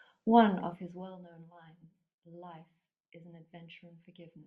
One of his well-known lines, "Life is an adventure in forgiveness,"